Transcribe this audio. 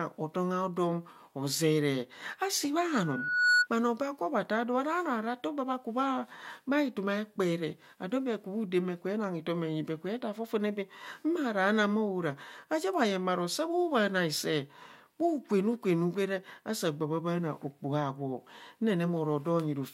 hotom aodom hozeree. Asi bha num bhanro baa jwa bha taa doo bho ara bhanoo arato baa kha kubha bha hitum aekperee adoo bee kubhu dee ekube nang bha ohora aja bhayeng bharo so kho bhana hisee bha hukweni kweni kwere asaa gbaa bha bhanaa okpoho agwo nene no dro ro nyi rofem